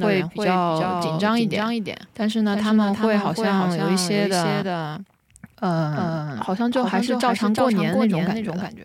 的人会比较紧张一点，但是呢，他们会好像有一些的。嗯，好像就还是照常过年那种感觉